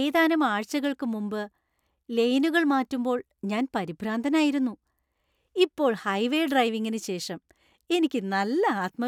ഏതാനും ആഴ്ചകൾക്ക് മുമ്പ്, ലെയിനുകൾ മാറ്റുമ്പോൾ ഞാൻ പരിഭ്രാന്തനായിരുന്നു, ഇപ്പോൾ ഹൈവേ ഡ്രൈവിംഗിന് ശേഷം എനിക്ക് നല്ല